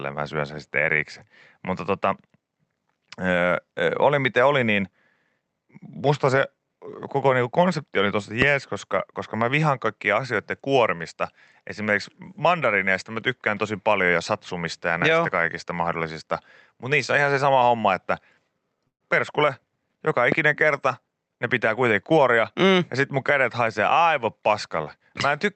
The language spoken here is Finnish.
mä syön sen sitten erikseen. Mutta tota, öö, öö, oli miten oli, niin – musta se koko niinku konsepti oli tosi jees, koska, koska mä vihaan kaikkia asioiden kuormista. Esimerkiksi mandarineista mä tykkään tosi paljon ja satsumista ja näistä Joo. kaikista mahdollisista. Mutta niissä on ihan se sama homma, että perskule joka ikinen kerta ne pitää kuitenkin kuoria. Mm. Ja sitten mun kädet haisee aivan paskalle. Mä en tykkää